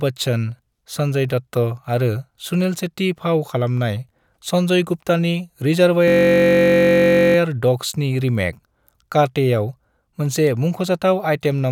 बच्चन, संजय दत्त आरो सुनील शेट्टी फाव खालामनाय संजय गुप्तानि 'रिजर्वायर डॉग्स'नि रीमेक 'कांटे' आव मोनसे मुख'जाथाव आइटम